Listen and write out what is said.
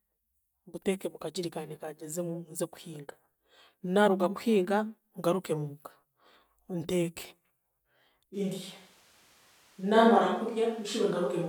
mbuteeke mukagirikaani kangye nzemu nzekuhinga, naaruga kuhinga, ngaruke muka, nteeke, ndye naamara kurya nshube ngaruke mu